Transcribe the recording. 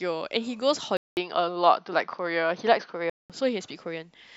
Tokyo and he goes holidaying a lot to like Korea he likes Korea so he can speak Korean